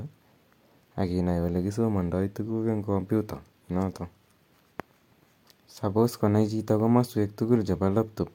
ak inai ole kisomandai tuguk eng' kompyutainotok. Suppose chito komaswek tugul chepo